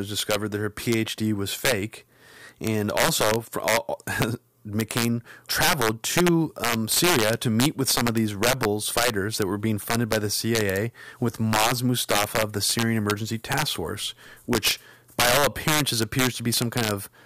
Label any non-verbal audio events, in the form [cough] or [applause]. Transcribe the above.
was discovered that her PhD was fake, and also all, [laughs] McCain traveled to um, Syria to meet with some of these rebels fighters that were being funded by the CIA with Mouaz Moustafa of the Syrian Emergency Task Force, which by all appearances appears to be some kind of